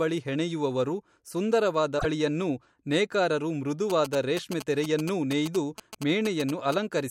ಹೆಣೆಯುವವರು ಸುಂದರವಾದ ಕಂಬಳಿಯನ್ನೂ ನೇಕಾರರು ಮೃದುವಾದ ರೇಷ್ಮೆ ತೆರೆಯನ್ನೂ ನೇಯ್ದು ಮೇಣೆಯನ್ನು ಅಲಂಕರಿಸಿದರು